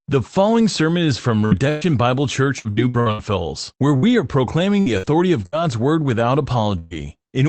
The following sermon is from Redemption Bible Church of New Braunfels, where we are proclaiming the authority of God's Word without apology, in